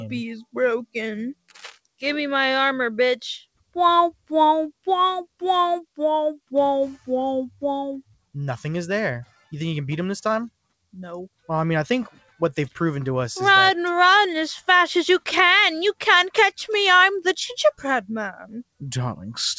copy game. is broken. Give me my armor, bitch. Nothing is there. You think you can beat him this time? No. Well, I mean, I think what they've proven to us is Run, that... run as fast as you can. You can't catch me. I'm the gingerbread man. Darling,